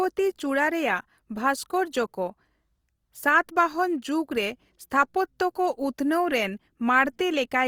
ᱪᱩᱲᱟᱹ ᱨᱮᱭᱟᱜ ᱵᱷᱟᱥᱠᱚᱨᱡᱚ ᱠᱚ ᱥᱟᱛᱵᱟᱦᱚᱱ ᱡᱩᱜᱽ ᱨᱮ ᱥᱛᱷᱟᱯᱚᱛᱛᱚ ᱠᱚ ᱩᱛᱱᱟᱹᱣ ᱨᱮᱱ ᱢᱟᱲᱛᱮ ᱞᱮᱠᱟᱭ